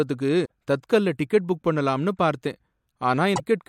போறதுக்கு தத்கல்ல ticket book பண்ணலாம்னு பார்த்தேன், ஆனா டிக்கெட்